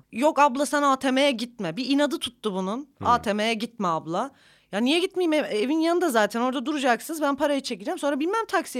Yok abla sen ATM'ye gitme. Bir inadı tuttu bunun. Hmm. ATM'ye gitme abla. Ya niye gitmeyeyim evin yanında zaten orada duracaksınız ben parayı çekeceğim sonra bilmem taksiye